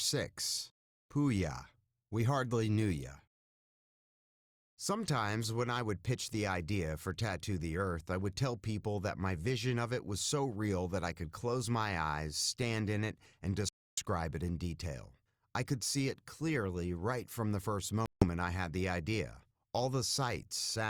6 Puya, We Hardly Knew Ya. Sometimes, when I would pitch the idea for Tattoo the Earth, I would tell people that my vision of it was so real that I could close my eyes, stand in it, and describe it in detail. I could see it clearly right from the first moment I had the idea. All the sights,